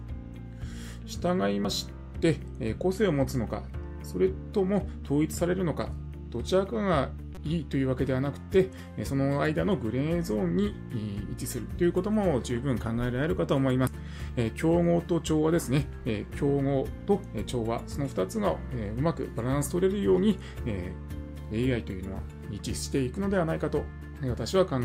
従いまして、え個性を持つのか、それとも統一されるのか、どちらかがいいというわけではなくて、その間のグレーゾーンに位置するということも十分考えられるかと思いま競合と調和ですね。競合と調和、その2つがうまくバランス取れるように AI というのは位置していくのではないかと私は考